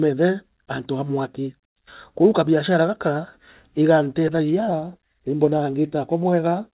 antu aamwe aki. Kwou kabiashara gaka igantethagia, nuntu imbona ngiita ako bwega,